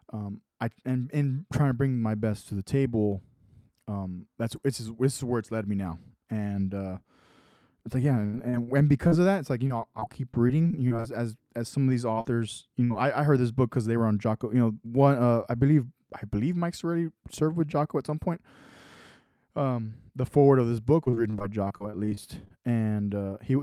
um, I and and trying to bring my best to the table. Um, that's it's this is where it's led me now, and uh, it's like yeah, and, and and because of that, it's like you know I'll, I'll, keep reading. You know, as as as some of these authors, you know, I, I heard this book because they were on Jocko. You know, one uh, I believe I believe Mike's already served with Jocko at some point. Um, the forward of this book was written by Jocko at least, and uh, he